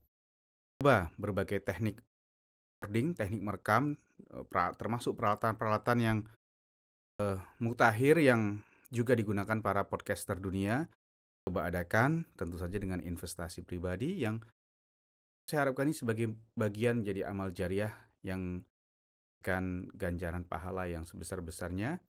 mencoba berbagai teknik recording, teknik merekam, eh, termasuk peralatan-peralatan yang uh, mutakhir yang juga digunakan para podcaster dunia. Saya coba adakan, tentu saja dengan investasi pribadi yang saya harapkan ini sebagai bagian jadi amal jariah yang memberikan ganjaran pahala yang sebesar-besarnya